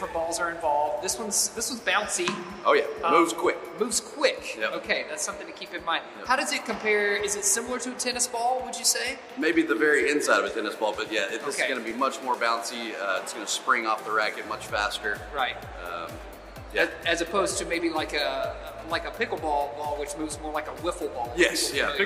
balls are involved. This one's this one's bouncy. Oh yeah, um, moves quick. Moves quick. Yep. Okay, that's something to keep in mind. Yep. How does it compare? Is it similar to a tennis ball? Would you say? Maybe the very inside of a tennis ball, but yeah, it, this okay. is going to be much more bouncy. Uh, it's going to spring off the racket much faster. Right. Um, as, as, opposed to maybe like a like a pickleball ball, which moves more like a wiffle ball. Yes, yeah.